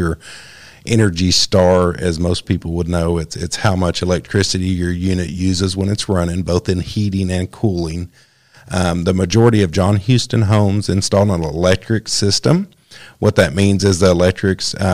your energy star as most people would know it's it's how much electricity your unit uses when it's running both in heating and cooling um, the majority of John Houston homes install an electric system. What that means is the electrics um,